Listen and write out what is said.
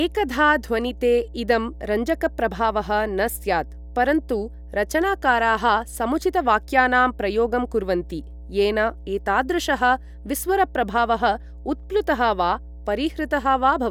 एकधा ध्वनिते इदं रञ्जकप्रभावः न स्यात्, परन्तु रचनाकाराः समुचितवाक्यानां प्रयोगं कुर्वन्ति येन एतादृशः विस्वरप्रभावः उत्प्लुतः वा परिहृतः वा